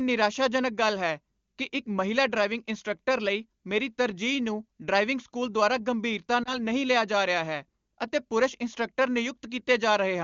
ਨਿਰਾਸ਼ਾਜਨਕ ਗੱਲ ਹੈ ਕਿ ਇੱਕ ਮਹਿਲਾ ਡਰਾਈਵਿੰਗ ਇੰਸਟ੍ਰਕਟਰ ਲਈ ਮੇਰੀ ਤਰਜੀਹ ਨੂੰ ਡਰਾਈਵਿੰਗ ਸਕੂਲ ਦੁਆਰਾ ਗੰਭੀਰਤਾ ਨਹੀਂ ਲਿਆ ਜਾ ਰਿਹਾ ਹੈ, ਅਤੇ ਪੁਰਸ਼ ਇੰਸਟ੍ਰਕਟਰ ਨਿਯੁਕਤ ਕੀਤੇ ਜਾ ਰਹੇ